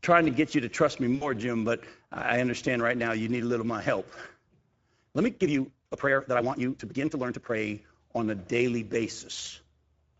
trying to get you to trust me more, Jim, but I understand right now you need a little my help. Let me give you a prayer that I want you to begin to learn to pray on a daily basis.